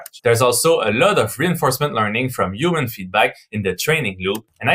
scratch. There's also a lot of reinforcement learning from human feedback in the training loop, and I